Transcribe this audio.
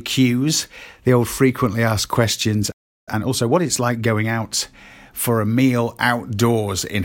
FAQs, the old frequently asked questions, and also what it's like going out for a meal outdoors in